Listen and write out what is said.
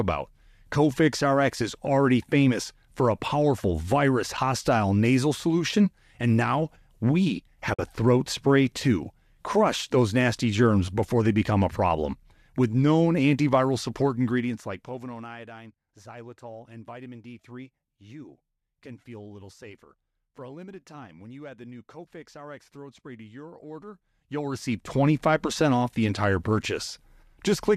about. Cofix RX is already famous for a powerful virus hostile nasal solution, and now we have a throat spray too. Crush those nasty germs before they become a problem. With known antiviral support ingredients like povidone iodine, xylitol, and vitamin D3, you can feel a little safer. For a limited time, when you add the new Cofix RX throat spray to your order, you'll receive 25% off the entire purchase. Just click